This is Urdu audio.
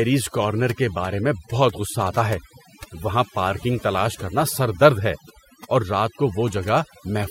پیریز کارنر کے بارے میں بہت غصہ آتا ہے۔ وہاں پارکنگ تلاش کرنا سر درد ہے، اور رات کو وہ جگہ